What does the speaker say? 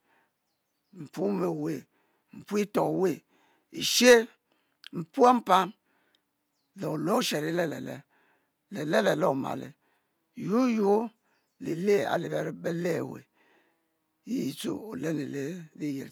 mpuome owe, mpuo etoh we, eshe, mpuo mpam, le olue o'shero le'le'le, le, le, le, le omalay yuo yuo lile ali be'le ewe, yi tue we'olenu liyel